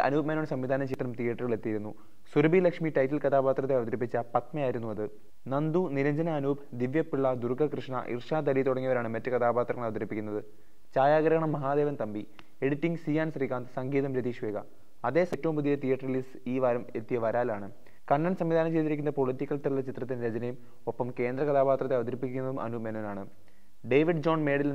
അനൂപ് മേനോൻ സംവിധാനം ചെയ്ത ചിത്രം തിയേറ്ററിൽ എത്തിയിരുന്നു സുരഭി ലക്ഷ്മി ടൈറ്റിൽ കഥാപാത്രത്തെ അവതരിപ്പിച്ച പത്മയായിരുന്നു അത് നന്ദു നിരഞ്ജന അനൂപ് ദിവ്യപിള്ള ദുർഗകൃഷ്ണ ഇർഷാദ് അലി തുടങ്ങിയവരാണ് മറ്റ് കഥാപാത്രങ്ങൾ അവതരിപ്പിക്കുന്നത് ഛായാഗ്രഹണം മഹാദേവൻ തമ്പി എഡിറ്റിംഗ് സിയാൻ ശ്രീകാന്ത് സംഗീതം രതീഷ് വേഗ അതേസമയം ഏറ്റവും പുതിയ തിയേറ്റർ റിലീസ് ഈ വാരം എത്തിയ വരാലാണ് കണ്ണൻ സംവിധാനം ചെയ്തിരിക്കുന്ന പൊളിറ്റിക്കൽ ത്രില്ലർ ചിത്രത്തിന്റെ രചനയും ഒപ്പം കേന്ദ്ര കഥാപാത്രത്തെ അവതരിപ്പിക്കുന്നതും അനൂപ് മേനോനാണ് ഡേവിഡ് ജോൺ മേഡിൽ